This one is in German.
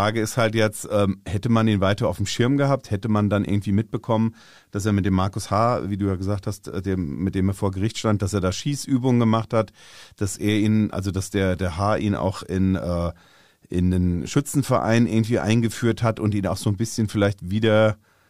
Frage ist halt jetzt, ähm, hätte man ihn weiter auf dem Schirm gehabt? Hätte man dann irgendwie mitbekommen, dass er mit dem Markus H., wie du ja gesagt hast, äh, dem, mit dem er vor Gericht stand, dass er da Schießübungen gemacht hat, dass er ihn, also dass der, der H. ihn auch in... Äh, in den Schützenverein irgendwie eingeführt hat und ihn auch so ein bisschen vielleicht wieder